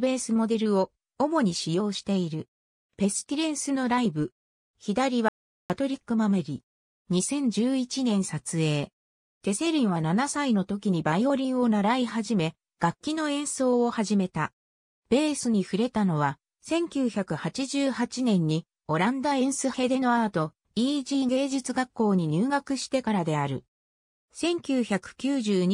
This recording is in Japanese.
ベースモデルを主に使用している。ペスティレンスのライブ。左はパトリック・マメリ。2011年撮影。テセリンは7歳の時にバイオリンを習い始め、楽器の演奏を始めた。ベースに触れたのは、1988年にオランダエンスヘデのアート、EG 芸術学校に入学してからである。1992